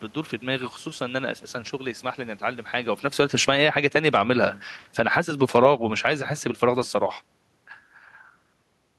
بتدور في دماغي خصوصا ان انا اساسا شغلي يسمح لي اني اتعلم حاجة وفي نفس الوقت مش معايا اي حاجة تانية بعملها فانا حاسس بفراغ ومش عايز احس بالفراغ ده الصراحة